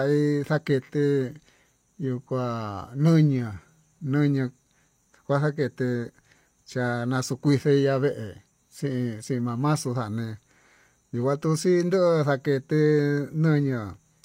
kixaí xaketé yuu kuá nuu ñuá, ñaña kua xaketé cha'a naxakuixi nave'e xii ximamaxu ñane'e ikuanduxi no'o vakete noño